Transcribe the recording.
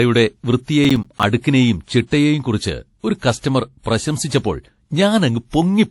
കടയുടെ വൃത്തിയെയും അടുക്കിനെയും ചിട്ടയെയും കുറിച്ച് ഒരു കസ്റ്റമർ പ്രശംസിച്ചപ്പോൾ ഞാനങ്ങു പൊങ്ങിപ്പോയി.